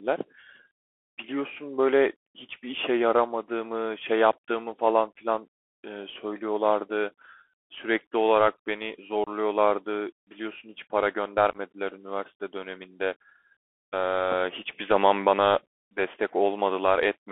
biliyorsun böyle hiçbir işe yaramadığımı, şey yaptığımı falan filan e, söylüyorlardı. Sürekli olarak beni zorluyorlardı. Biliyorsun hiç para göndermediler üniversite döneminde. Ee, hiçbir zaman bana destek olmadılar, etmediler.